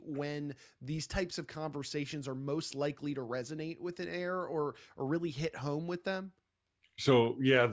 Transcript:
when these types of conversations are most likely to resonate with an heir or or really hit home with them? So yeah,